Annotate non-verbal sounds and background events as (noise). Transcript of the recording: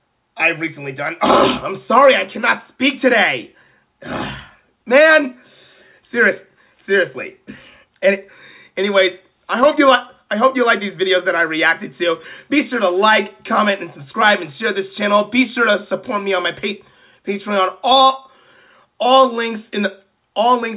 I've recently done. Ugh, (sighs) I'm sorry, I cannot speak today. Ugh, (sighs) man, serious, seriously. And, anyways, I hope you like. I hope you like these videos that I reacted to. Be sure to like, comment, and subscribe and share this channel. Be sure to support me on my pa Patreon. All all links in the all links